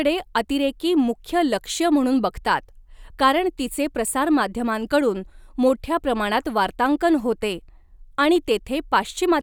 अतिरेकी मुख्य लक्ष्य म्हणून बघतात, कारण तिचे प्रसारमाध्यमांकडून मोठ्या प्रमाणात वार्तांकन होते, आणि तेथे पाश्चिमात्त्यांचे